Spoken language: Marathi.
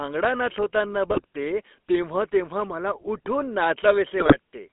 भांगडा नाच होताना बघते तेव्हा तेव्हा मला उठून नाचावेसे वाटते!